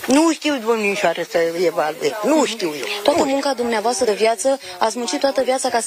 Nu știu, domnișoară, să evaluez. Nu știu eu. Toată nu munca dumneavoastră de viață, ați muncit toată viața ca să